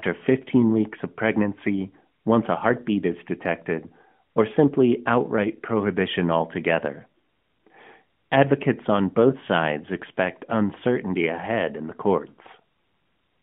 15 weeks of pregnancy, once a heartbeat is detected, or simply outright prohibition altogether. Advocates on both sides expect uncertainty ahead in the courts.